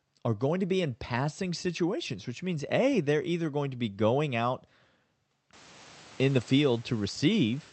are going to be in passing situations, which means A, they're either going to be going out in the field to receive,